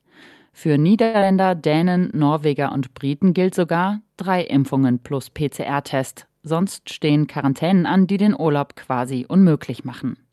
Für Niederländer, Dänen, Norweger und Briten gilt sogar drei Impfungen plus PCR-Test. Sonst stehen Quarantänen an, die den Urlaub quasi unmöglich machen.